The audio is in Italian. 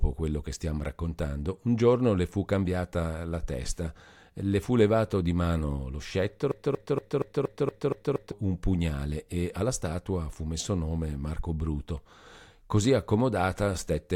quello che stiamo raccontando, un giorno le fu cambiata la testa, le fu levato di mano lo scettro un pugnale e alla statua fu messo nome Marco Bruto. Così accomodata stette